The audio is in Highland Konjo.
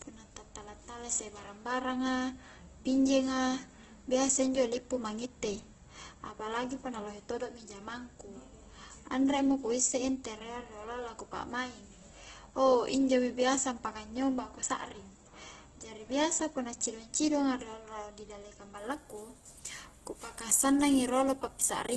punna ta'tala-talasa i barang-baranga pinjenga biasa injo lippu ma ngitte i apalagi punna lohe todo mi jamangku anre mo ku isse nterea rioloang laku pa'maing ou injomi biasa ampaka nyomba a kusakring jari biasa punna acidong-cidonga rolo ri dallekang ballaku ku pakasannang i rolo pa pisakringku